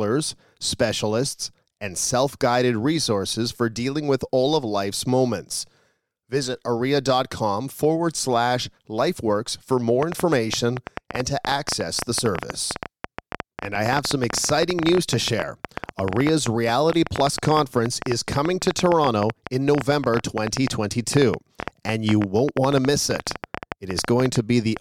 specialists, and self guided resources for dealing with all of life's moments. Visit orea.com forward slash LifeWorks for more information and to access the service. And I have some exciting news to share. OREA's Reality Plus conference is coming to Toronto in November 2022, and you won't want to miss it. It is going to be the